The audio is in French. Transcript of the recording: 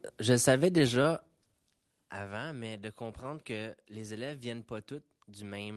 je le savais déjà avant, mais de comprendre que les élèves viennent pas tous du même